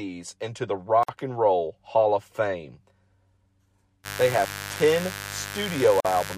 into the Rock and Roll Hall of Fame. They have 10 studio albums,